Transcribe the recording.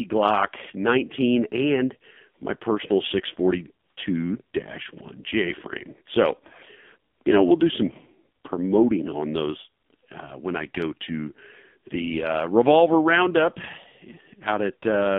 Glock 19, and my personal 642 1 J frame. So, you know, we'll do some promoting on those uh, when I go to the uh, Revolver Roundup out at uh,